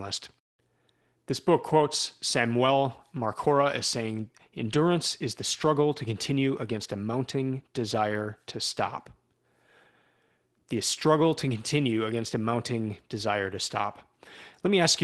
list. This book quotes Samuel Marcora as saying, Endurance is the struggle to continue against a mounting desire to stop. The struggle to continue against a mounting desire to stop. Let me ask